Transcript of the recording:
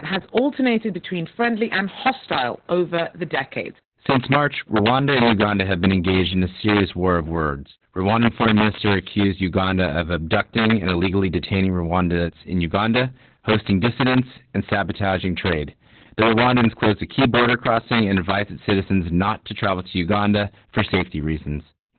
has alternated between friendly and hostile over the decades. Since March, Rwanda and Uganda have been engaged in a serious war of words. Rwandan foreign minister accused Uganda of abducting and illegally detaining Rwandans in Uganda, hosting dissidents, and sabotaging trade. The Rwandans closed a key border crossing and advised its citizens not to travel to Uganda for safety reasons.